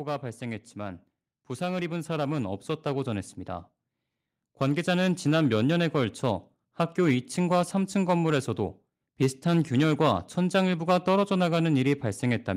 발생했지만 부상을 입은 사람은 없었다고 전했습니다. 관계자는 지난 몇 년에 걸쳐 학교 2층과 3층 건물에서도 비슷한 균열과 천장 일부가 떨어져 나가는 일이 발생했다며